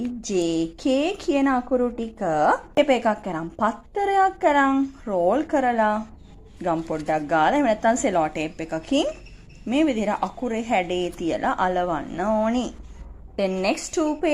GHIJK කියන අකුරු ටික ටෙප එකක් කරම් පත්තරයක් කරම් රෝල් කරලා ගම් පොඩ්ඩක් ගාලා එහෙම නැත්නම් සෙලෝ ටේප් එකකින් මේ විදිහට අකුරේ හැඩේ තියලා අලවන්න ඕනි. Then next two